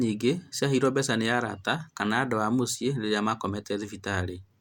nyingĩ ciaheirwo mbeca nĩ arata, kana andũ a mũciĩ rĩrĩa makomete thibitarĩ